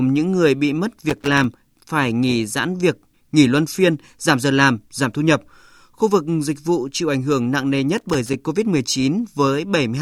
những người bị mất việc làm, phải nghỉ giãn việc, nghỉ luân phiên, giảm giờ làm, giảm thu nhập. Khu vực dịch vụ chịu ảnh hưởng nặng nề nhất bởi dịch COVID-19 với